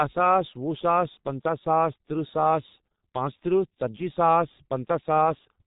ساس، وُہ ساس، پنژٕہ ساس، ترٕٛہ ساس، پانٛژھ ترٕٛہ، ژتجی ساس، پنژہ ساس